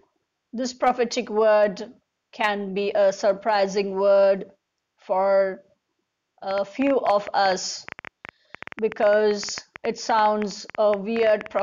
this prophetic word can be a surprising word for a few of us because it sounds a weird